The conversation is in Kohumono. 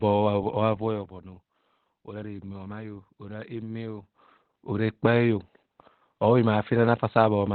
or avoi hovon o, ora reme romai ọ ora eme o, ors ekpaheyong or bhima afinana fasa bhomai,